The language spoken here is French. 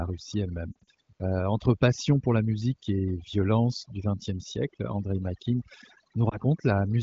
Russie elle-même. Euh, entre passion pour la musique et violence du XXe siècle, Andrei Makin nous raconte la